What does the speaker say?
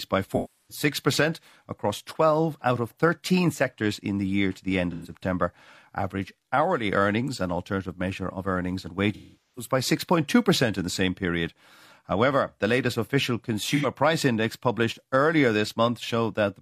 by 4.6% across 12 out of 13 sectors in the year to the end September. Average hourly earnings, an alternative measure of earnings and wages, by 6.2% in the same period. However, the latest official consumer price index published earlier this month showed that the